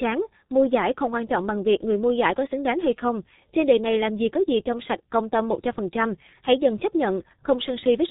chán. Mua giải không quan trọng bằng việc người mua giải có xứng đáng hay không. Trên đời này làm gì có gì trong sạch công tâm 100%. Hãy dần chấp nhận, không sân si với